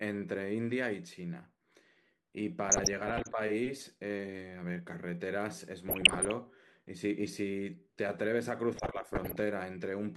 entre India y China. Y para llegar al país, eh, a ver, carreteras es muy malo. Y si, y si te atreves a cruzar la frontera entre un